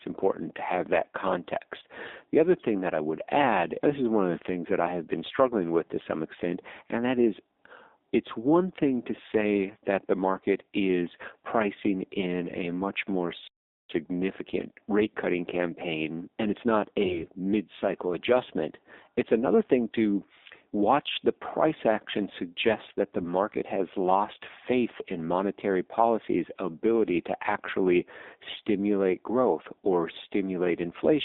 important to have that context. The other thing that I would add, this is one of the things that I have been struggling with to some extent, and that is it's one thing to say that the market is pricing in a much more significant rate cutting campaign and it's not a mid cycle adjustment. It's another thing to watch the price action suggest that the market has lost faith in monetary policy's ability to actually stimulate growth or stimulate inflation